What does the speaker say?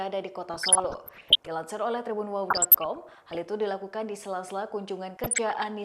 berada di kota Solo. Dilansir oleh tribunwow.com, hal itu dilakukan di sela-sela kunjungan kerja Anies